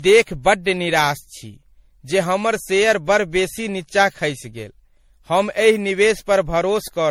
देखि बड्ड निराश छी जे हमर शेयर बड़ बेसी नीचाँ खसि गेल। हम एहि निवेश पर भरोस कऽ